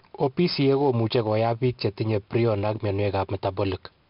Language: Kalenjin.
OPCA komuche koyap pik chetinye prion ak mionwek ap metabolic.